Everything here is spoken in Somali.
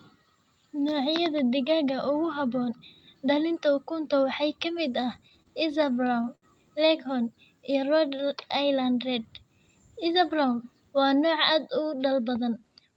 Nocyada digaka ogu habon dalonta ugunta waxay kamid ah izea brown loke hon iyo linad red, izea brown wa noca ad igu dal badan.